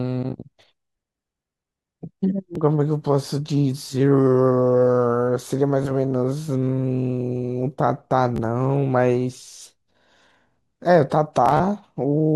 como é que eu posso dizer? Seria mais ou menos hum, o Tata, não, mas. É, o Tata,